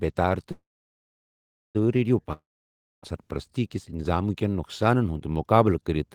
بیتار، تہٕ ریڈیو سرپرستی کِس نظامہٕ کٮ۪ن نۄقصانَن ہُنٛد مُقابلہٕ کرِتھ